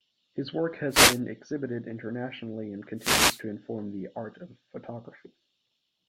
His work has been exhibited internationally and continues to inform the art of photography.